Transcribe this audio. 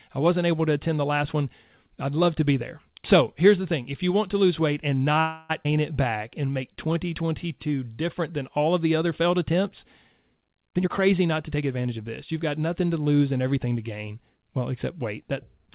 I wasn't able to attend the last one. I'd love to be there. So here's the thing if you want to lose weight and not gain it back and make 2022 different than all of the other failed attempts, then you're crazy not to take advantage of this. You've got nothing to lose and everything to gain. Well, except wait, that